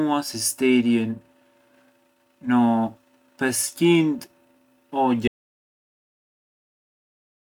mua sistirjen no pes qint o